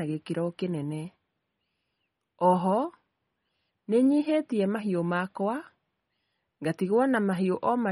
na gĩkĩro kĩnene. Oho nĩnyihĩtie mahiũ makwa, ngatigwo na mahiũ o